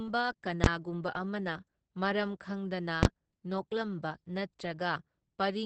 ꯀꯅꯥꯒꯨꯝꯕ ꯑꯃꯅ ꯃꯔꯝ ꯈꯪꯗꯅ ꯅꯣꯛꯂꯝꯕ ꯅꯠꯇ꯭ꯔꯒ ꯄꯔꯤꯡꯗ